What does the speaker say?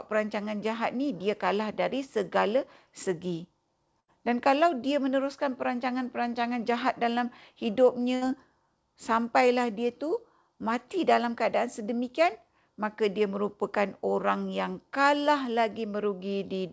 perancangan jahat ni dia kalah dari segala segi. Dan kalau dia meneruskan perancangan-perancangan jahat dalam hidupnya sampailah dia tu mati dalam keadaan sedemikian, maka dia merupakan orang yang kalah lagi merugi di